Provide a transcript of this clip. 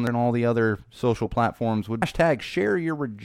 the and all the other social platforms would hashtag share your